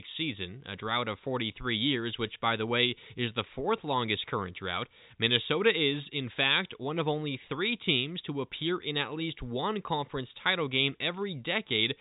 season, a drought of 43 years, which, by the way, is the fourth longest current drought, Minnesota is, in fact, one of only three teams to appear in at least one conference title game every decade